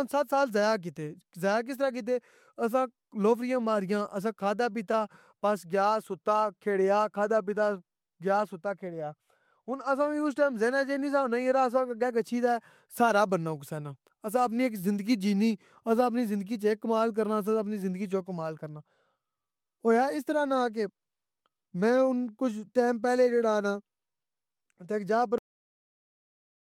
ست سال ضائع کیتے, ضائع کس طرح کیتے اساں لوفریان ماریاں اساں کھادا پیتا بس جا ستا کھیڈیا کھادا پیتا جا ستا کھیڈیا, ہن اساں وی اُس ٹائم ذہناں اچ اے نس اخنا یرا اساں کتھے گچھی تہ سہارا بننا کساں ناں, اساں اپنی اِک زندگی جینی, اساں اپنی زندگی اچ اے کمال کرنا اساں اپنی زندگی اچ او کمال کرنا, ہویا اِس طرح نہ کہ میں ہن کج ٹیم پہلے جیڑا نا اِک جہ پر